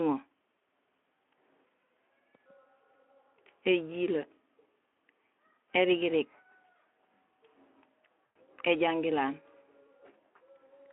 éjilee, érigirig, éjangilaan,